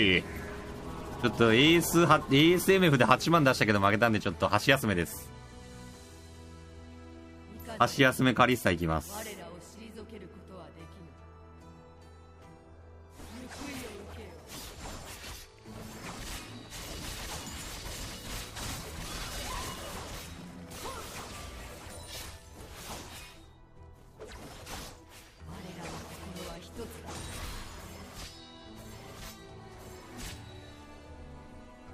ちょっとエースは ASMF で8万出したけど負けたんでちょっと箸休めです箸休めカリスタいきます